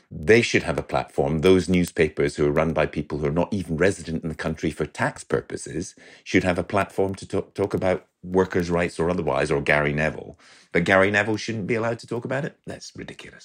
they should have a platform those newspapers who are run by people who are not even resident in the country for tax purposes should have a platform to talk, talk about workers rights or otherwise or gary neville but gary neville shouldn't be allowed to talk about it that's ridiculous